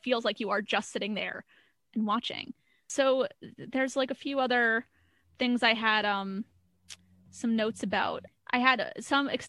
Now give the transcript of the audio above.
feels like you are just sitting there and watching so there's like a few other things i had um some notes about I had uh, some